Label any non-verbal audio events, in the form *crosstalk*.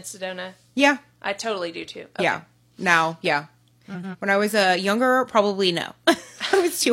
Sedona? Yeah, I totally do too. Okay. Yeah. Now, yeah. Mm. When I was a uh, younger, probably no. *laughs* I was too